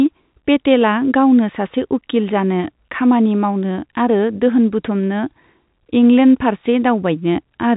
patella गावनो सासे उखिल जानो, खामानि मावनो आरो दोहोन बुथुमनो, इंलेण्डफारसे दावबायनो